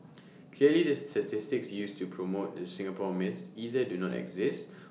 clearly the statistics used to promote the Singapore myth either do not exist